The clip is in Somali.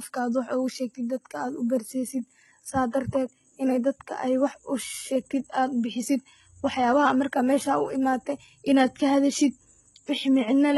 qofka aad wax ogu shegtid dadka aad u garsisid sa darted inay dadka wax ushashegtid aad bixisid waxyabaha marka aad mesha u imaate inaad kahadashid wixi micna